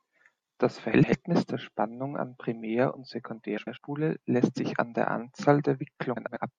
Das Verhältnis der Spannung an Primär- und Sekundärspule lässt sich an der Anzahl der Wicklungen